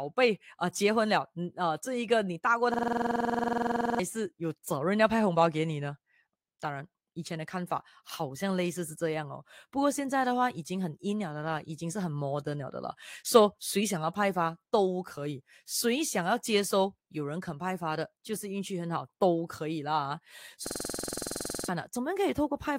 辈啊，结婚了，嗯、呃，这一个你大过是有责任要派红包给你呢。当然。以前的看法好像类似是这样哦，不过现在的话已经很 in 了的啦，已经是很 mod 了的了。说谁想要派发都可以，谁想要接收，有人肯派发的，就是运气很好，都可以啦。所看了，怎么可以透过派